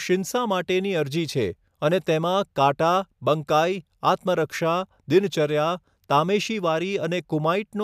શિન્સા માટેની અરજી છે અને તેમાં કાટા, બંકાઈ, આત્મરક્ષા, દિનચર્યા, તામેશીવારી અને કુમાઇટનો